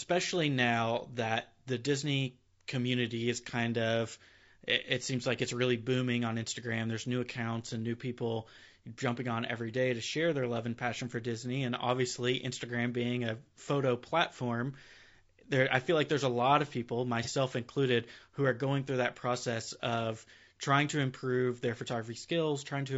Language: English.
especially now that the Disney community is kind of, it, it seems like it's really booming on Instagram. There's new accounts and new people jumping on every day to share their love and passion for Disney. And obviously, Instagram being a photo platform there I feel like there's a lot of people, myself included, who are going through that process of trying to improve their photography skills, trying to